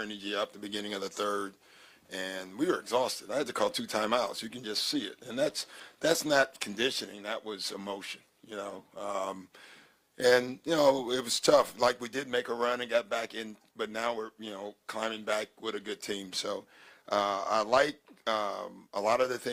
energy up the beginning of the third, and we were exhausted. I had to call two timeouts. You can just see it, and that's that's not conditioning. That was emotion, you know. Um, and you know it was tough. Like we did make a run and got back in, but now we're you know climbing back with a good team. So uh, I like um, a lot of the